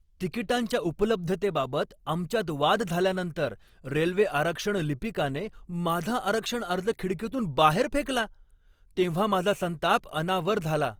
तिकिटांच्या उपलब्धतेबाबत आमच्यात वाद झाल्यानंतर रेल्वे आरक्षण लिपिकाने माझा आरक्षण अर्ज खिडकीतून बाहेर फेकला तेव्हा माझा संताप अनावर झाला.